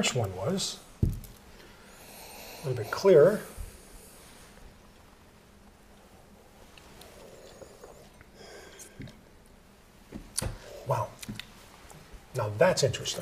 one was. A little bit clearer. Wow. Now that's interesting.